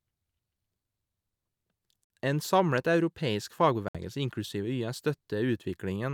En samlet europeisk fagbevegelse, inklusive YS, støtter utviklingen